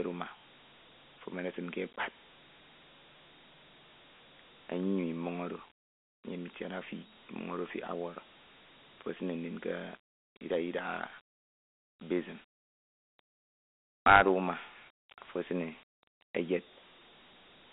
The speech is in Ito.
e uma afo emen esin ke ekpad eyem mmoñ oro eyem itiad efik mmoñ oro afiak ọwọrọ afo esin e ndin k'idaidak basin aduma afo esine eyed